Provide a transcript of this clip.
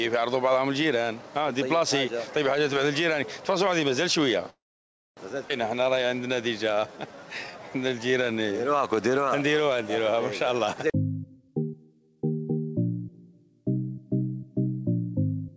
كيف يعرضوا بعضهم الجيران اه طيب، دي بلاسي طيب حاجه تبعد الجيران تفرجوا هذه مازال شويه كاينه حنا راهي عندنا ديجا عندنا الجيران ديروها ديروها نديروها نديروها ما شاء الله